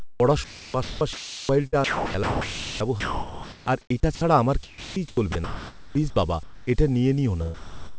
পড়াশোনার পাশাপাশি মোবাইলটা আমি খেলার জন্যও ব্যবহার করি আর এটা ছাড়া আমার কিছুতেই চলবে না। প্লিজ বাবা, এটা নিয়ে নিও না।